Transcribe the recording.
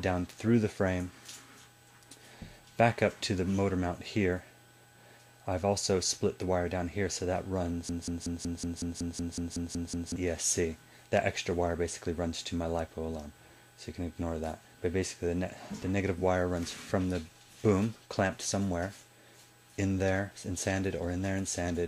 down through the frame, back up to the motor mount here, I've also split the wire down here so that runs ESC. That extra wire basically runs to my LiPo alarm, so you can ignore that. But basically the, ne the negative wire runs from the boom, clamped somewhere, in there and sanded or in there and sanded,